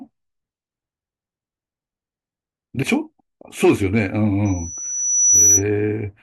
でしょそうですよね。うんうん。ええ